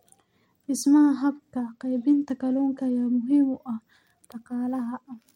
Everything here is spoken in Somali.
Dhismaha habka qaybinta kalluunka ayaa muhiim u ah dhaqaalaha.